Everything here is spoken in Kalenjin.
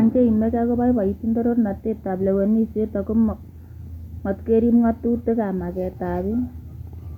cheimike koboiboitchin torornatet ab lewenisiet ako matkerib ngatutik ak maket ab bik.